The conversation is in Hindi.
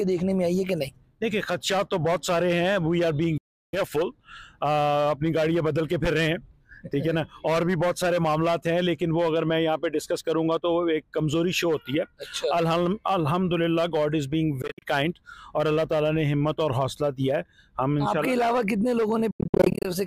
देखने में आई है कि नहीं देखिए खदशात तो बहुत सारे हैं वी आर बींग केयरफुल अपनी गाड़ियाँ बदल के फिर रहे हैं ठीक है ना और भी बहुत सारे मामला हैं लेकिन वो अगर मैं यहाँ पे डिस्कस करूंगा तो एक कमजोरी शो होती है अच्छा। अल्हम्दुलिल्लाह God is being very kind और अल्लाह ताला ने हिम्मत और हौसला दिया है हम इनके अलावा कितने लोगों ने पीटीआई की तरफ से